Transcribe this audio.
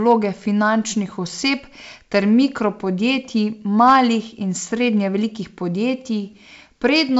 vloge fizičnih oseb ter mikropodjetij, malih in srednje velikih podjetij prednost